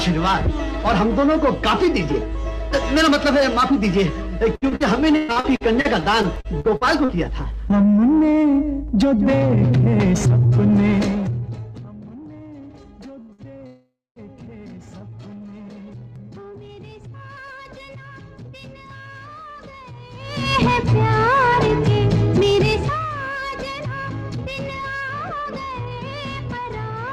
आशीर्वाद और हम दोनों को काफी दीजिए मेरा मतलब है माफी दीजिए क्योंकि हमें ने आपकी कन्या का दान गोपाल को किया था हमने जो देखे सपने हमने जो देखे सपने